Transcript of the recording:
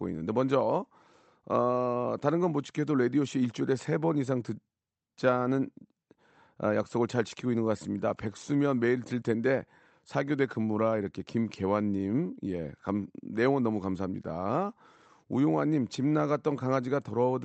있는데 먼저 어, 다른 건 못 지켜도 레디오쇼 일주일에 세 번 이상 듣자는 아, 약속을 잘 지키고 있는 것 같습니다. 백수면 매일 들 텐데 사교대 근무라 이렇게 김계환님 예, 감, 내용은 너무 감사합니다. 오용화님, 집 나갔던 강아지가 더러워